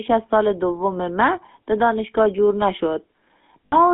از سال دوم مه در دانشگاه جور نشد. ما و